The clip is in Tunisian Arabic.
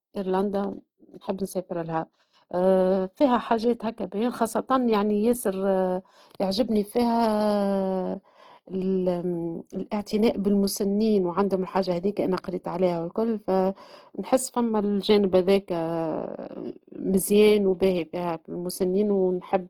، ايرلندا نحب نسافرلها ، فيها حاجات هكا باهيين خاصة يعني ياسر يعجبني فيها الاعتناء بالمسلمين ،وعندهم الحاجة هذيكا أنا قريت عليها الكل ، فنحس فما الجانب هذاكا مزيان وباهي فيها المسلمين ، ونحب